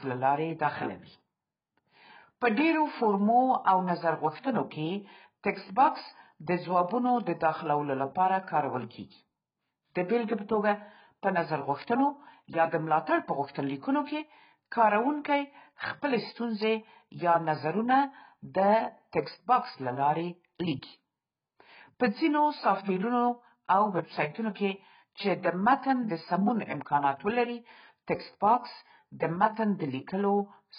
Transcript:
له لارې داخلوي. په ډېرو فورمو او نظرغوښتنو کې، تکست‌باکس د ځوابونو د داخلولو لپاره کارول کیږي. د بېلګې په توګه، په نظرغوښتنو یا د ملاتړ په غوښتنلیکونو کې، کاروونکي خپلې ستونزې یا نظرونه د تکست‌باکس له لارې لیکي. په ځینو سافټویرونو او ویب‌سایټونو کې چې د متن د سمون امکانات ولري، تکست‌باکس د متن د لیکلو،